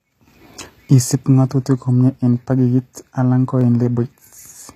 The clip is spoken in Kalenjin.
Isib ng'otutik komyee eng' packagit ala ko eng' labelit